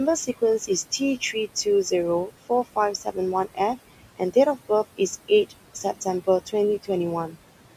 sequence IS T three two Zero four five seven one F and Date of birth IS eight September twenty twenty one